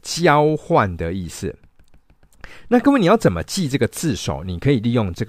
交换的意思。那各位你要怎么记这个字首？你可以利用这